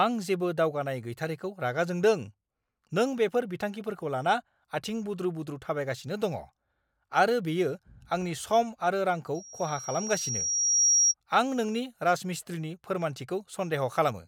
आं जेबो दावगानाय गैथारैखौ रागा जोंदों। नों बेफोर बिथांखिफोरखौ लाना आथिं बुद्रु-बुद्रु थाबायगासिनो दङ आरो बेयो आंनि सम आरो रांखौ खहा खालामगासिनो; आं नोंनि राजमिस्ट्रिनि फोरमानथिखौ सन्देह' खालामो!